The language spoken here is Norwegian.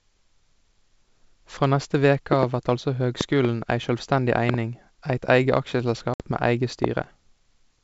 Frå neste veke av vert altså høgskulen ei sjølvstendig eining , eit eige aksjeselskap med eige styre.